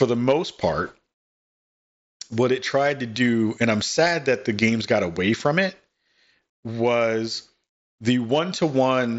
the most part, what it tried to do, and I'm sad that the games got away from it, was the one to one